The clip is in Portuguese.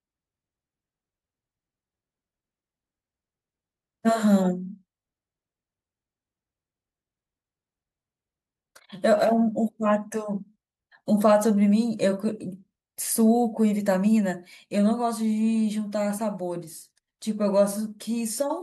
Aham. É, é um, um prato. Um fato sobre mim, eu co- suco e vitamina, eu não gosto de juntar sabores. Tipo, eu gosto que só um